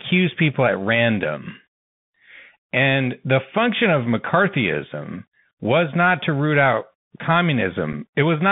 accused people at random and the function of McCarthyism was not to root out communism. It was not